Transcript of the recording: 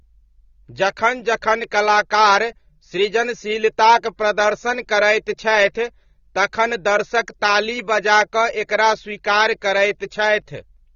जखन जखन कलाकार सृजनशीलताक प्रदर्शन करैत छथि तखन दर्शक ताली बजाकऽ एकरा स्वीकार करैत छथि।